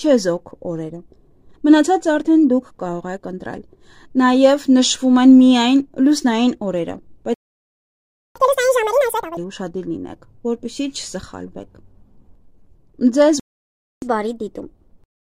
չեզոք օրերը։ Մնացած արդեն դուք կարող եք ընտրել։ Նաեւ նշվում են միայն լուսնային օրերը Պետք է լուսնային ժամերին այսուհետ ավելի ուշադիր լինեք, որպեսզի չսխալվեք։ Ձեզ բարի դիտում։